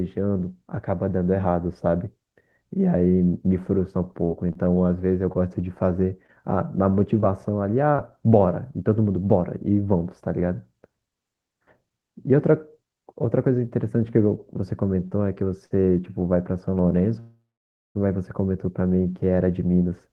planejando, acaba dando errado, sabe? E aí me frustra um pouco. Então, às vezes, eu gosto de fazer a, na motivação ali, ah, bora. E todo mundo, bora. E vamos, tá ligado? E outra, outra coisa interessante que eu- você comentou é que você, tipo, vai para São Lourenço, mas você comentou para mim que era de Minas.